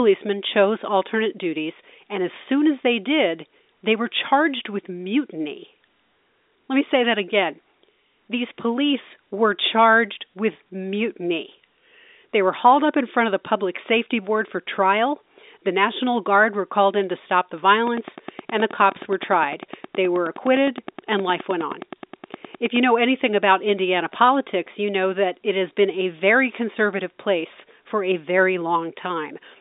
policemen chose alternate duties, and as soon as they did, they were charged with mutiny. Let me say that again. These police were charged with mutiny. They were hauled up in front of the Public Safety Board for trial. The National Guard were called in to stop the violence, and the cops were tried. They were acquitted, and life went on. If you know anything about Indiana politics, you know that it has been a very conservative place for a very long time.